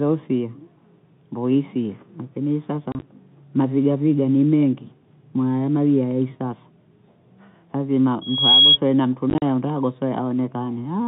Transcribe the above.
usie mbuyisie akini sasa mavigaviga ni mengi mwayamawi ahe sasa lazima mtu agosowe na mtu naye agosowe aonekane